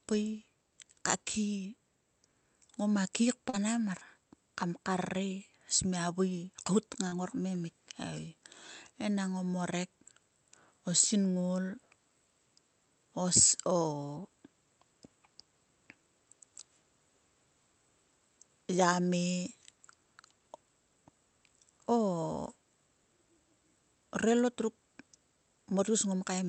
pua ka khi ngoma kgi panaim mar kam karrei smia uii khiit nga ngor kmemik ei. Enang o morek, osingol, o yamme o relto ruk mor tgus ngom kaemik